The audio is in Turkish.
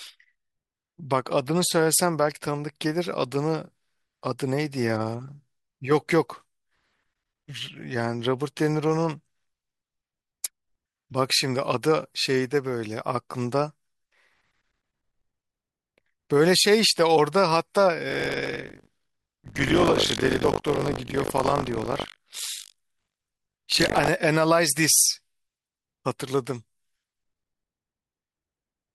Bak adını söylesem belki tanıdık gelir. Adını adı neydi ya? Yok yok. R- Yani Robert De Niro'nun bak şimdi adı şeyde böyle aklımda. Böyle şey işte orada hatta e, gülüyorlar işte deli doktoruna gidiyor falan diyorlar. Şey hani analyze this hatırladım.